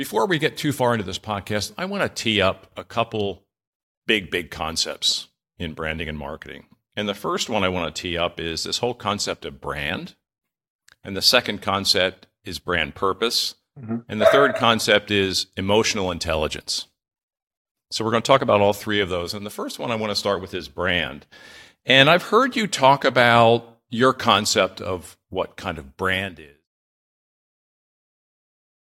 before we get too far into this podcast, I want to tee up a couple big, big concepts in branding and marketing. And the first one I want to tee up is this whole concept of brand, and the second concept is brand purpose. Mm-hmm. And the third concept is emotional intelligence. So we're going to talk about all three of those. And the first one I want to start with is brand. And I've heard you talk about your concept of what kind of brand is. And I've heard you talk about brand is sort